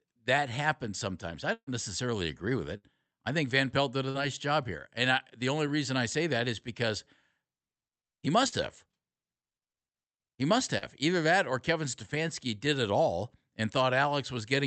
that happens sometimes. I don't necessarily agree with it. I think Van Pelt did a nice job here. And I, the only reason I say that is because he must have. He must have. Either that or Kevin Stefanski did it all and thought Alex was getting